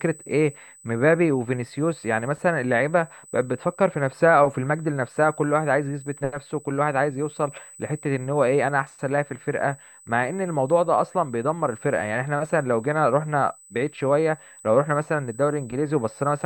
ايه مبابي وفينيسيوس يعني مثلا اللعيبة بقت بتفكر في نفسها او في المجد لنفسها كل واحد عايز يثبت نفسه كل واحد عايز يوصل لحتة ان هو ايه انا احسن لاعب في الفرقة مع ان الموضوع ده اصلا بيدمر الفرقة يعني احنا مثلا لو جينا رحنا بعيد شوية لو رحنا مثلا للدوري الانجليزي وبصينا مثلا